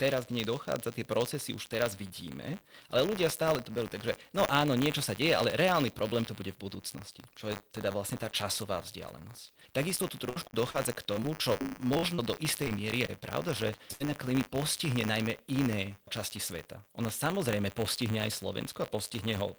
teraz k nej dochádza, tie procesy už teraz vidíme, ale ľudia stále to berú tak, že no áno, niečo sa deje, ale reálny problém to bude v budúcnosti, čo je teda vlastne tá časová vzdialenosť. Takisto tu trošku dochádza k tomu, čo možno do istej miery je pravda, že zmena klímy postihne najmä iné časti sveta. Ona samozrejme postihne aj Slovensko a postihne ho